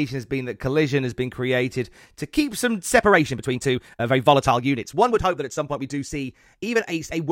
has been that collision has been created to keep some separation between two uh, very volatile units. One would hope that at some point we do see even a, a